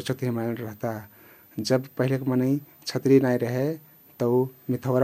सुरक्षा तहिन बनाइल रहता । जब पहिलेक मनै छतरी नाई रहे तउ मिथउरा